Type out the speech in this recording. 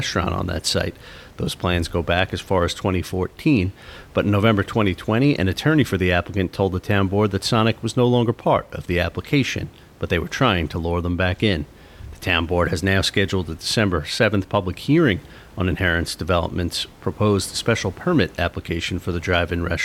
restaurant on that site. Those plans go back as far as 2014, but in November 2020, an attorney for the applicant told the town board that Sonic was no longer part of the application, but they were trying to lure them back in. The town board has now scheduled a December 7th public hearing on Inheritance Development's proposed special permit application for the drive in